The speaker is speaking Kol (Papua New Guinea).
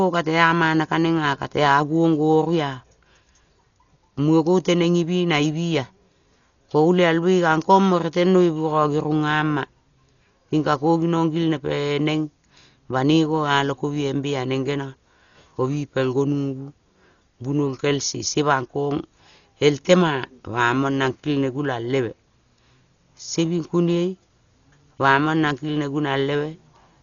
ko ka tea manakaneng ea kata nguong ngoru ea. Munge ko teneng ibi na ibi ea ko olialmoi ngang kong mo natenoi bun ngo nging rungama ping ka ko ginong gilne neng banoi ngoalo kobioi mbe a neng ngeno obi pel gonubu bunol kel se bakong eltema bamong nang kilne gulang lebe. Soe bing kunioi bamong nang kilne gulang lebe